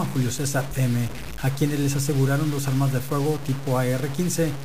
a Julio César M., a quienes les aseguraron dos armas de fuego tipo AR-15